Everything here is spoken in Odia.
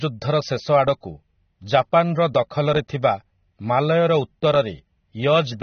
ବିଶ୍ୱଯୁଦ୍ଧର ଶେଷ ଆଡ଼କୁ, ଜାପାନର ଦଖଲରେ ଥିବା ମାଲୟର ଉତ୍ତରରେ ୟଜ୍